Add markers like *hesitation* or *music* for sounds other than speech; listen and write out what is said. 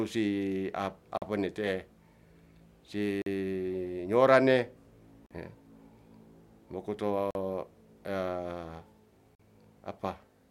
si *hesitation* si nyora ne, mokuto *hesitation*